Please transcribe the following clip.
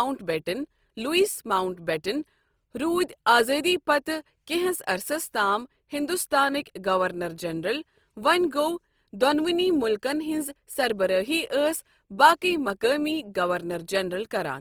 Mount beaten Louis Mountbatten روٗدۍ آزٲدی پتہٕ کینٛہہس عرصس تام ہندوستانکۍ گورنر جنرل وۅں گوٚو دۅنونی مُلکن ہٕنٛز سربرٲہی ٲسۍ باقےٕ مقٲمی گورنر جنرل کران۔